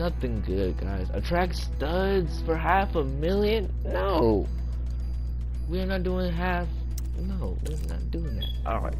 Nothing good, guys. Attract studs for half a million? No. We're not doing half. No, we're not doing that. Alright.